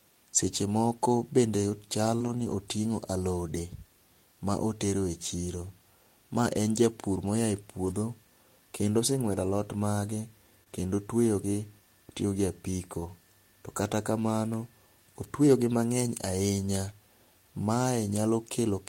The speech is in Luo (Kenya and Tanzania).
Seche moko bende chalo ni oting'o alode ma otero e chiro. Ma en japur mo ya e puodho kendo oseng'wedo alot mage kendo otweyo gi oting'o gi e apiko. To kata kamano, otweyo gi mang'eny ahinya. Mae nyalo kelo